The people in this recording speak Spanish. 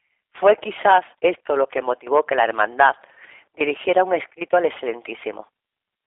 Fue quizás esto lo que motivo que la Hermandad dirigiera un escrito al Excmo.